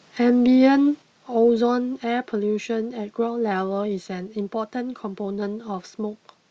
ambient ozone air pollution at ground level is an important component of smoke